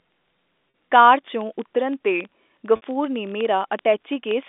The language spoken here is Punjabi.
ਕਾਰ ਚੋਂ ਉਤਰਨ ਤੇ ਗ਼ਫੂਰ ਨੇ ਮੇਰਾ ਅਟੈਚੀਕੇਸ